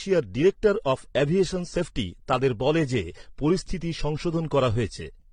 Director of aviation safety তাদের বলে যে, পরিস্থিতি সংশোধন করা হয়েছে।